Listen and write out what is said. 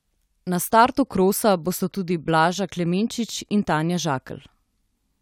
Na startu krosa bosta tudi Blaža Klemenčič in Tanja Žakelj.